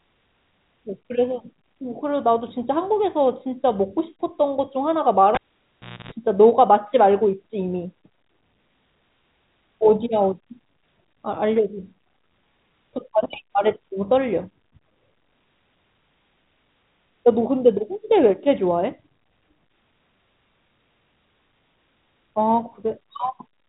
그래서 오, 그리고 나도 진짜 한국에서 진짜 먹고 싶었던 것 중 하나가 진짜 너가 맛집 알고 있지 이미. 어디야, 어디야. 아, 알려줘. 더 자세히 말해줘. 너무 떨려. 야, 너 근데 너 홍대 왜 이렇게 좋아해? 아, 그래?